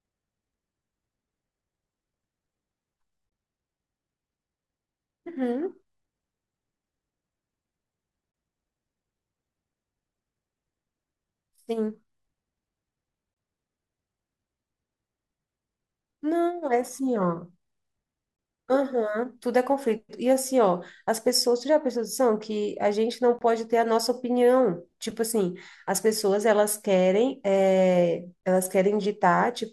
Uhum. Sim. Não, é assim, ó. Aham, tudo é conflito. E assim, ó, as pessoas, tu já prestou atenção que a gente não pode ter a nossa opinião. Tipo assim, as pessoas, elas querem, é elas querem ditar, tipo,